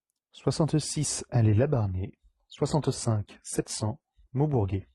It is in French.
soixante-six allées Labarnés, soixante-cinq, sept cents, Maubourguet